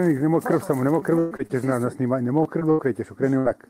nemo krv samo, nemo krv da okrećeš na, na snimanje, nemo krv da okrećeš, okreni onak.